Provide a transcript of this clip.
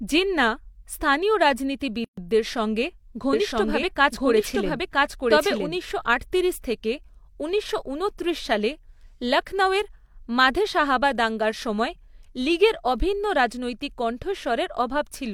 জিন্নাহ স্থানীয় রাজনীতিবিদদের সঙ্গে ঘনিষ্ঠভাবে কাজ করেছিলেন, তবে উনিশশো আটতিরিশ থেকে উনিশশো উনত্রিশ সালে লক্ষ্ণৌয়ের মাধে সাহাবা দাঙ্গার সময় লীগের অভিন্ন রাজনৈতিক কণ্ঠস্বরের অভাব ছিল।